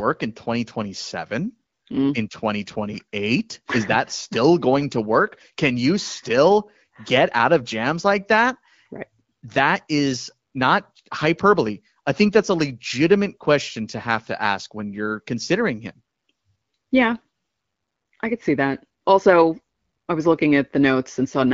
work in 2027? Mm. In 2028? Is that still going to work? Can you still get out of jams like that? Right. That is not hyperbole. I think that's a legitimate question to have to ask when you're considering him. Yeah. I could see that. Also, I was looking at the notes and saw